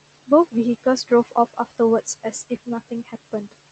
both vehicles drove off afterwards as if nothing happened